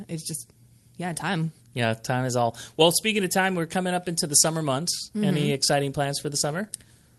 It's just, yeah, time. Yeah, time is all. Well, speaking of time, we're coming up into the summer months. Mm-hmm. Any exciting plans for the summer?